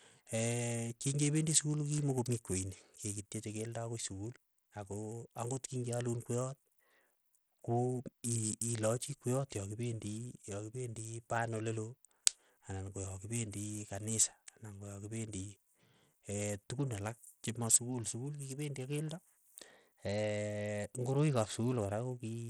king'ependi sukul kokimokomi kweinik, kikityeche keldo akoi sukul, ako ang'ot king'ealun kweiyot ko i- ilochi kweyot ya kipendi ya kipendi pan olelo, ana ko ya kipendi kanisa, anan ko ya kipendi tukun alak chemo sukul, sukul kikipendi ak keldo ngoroik ap sukul kora ko ki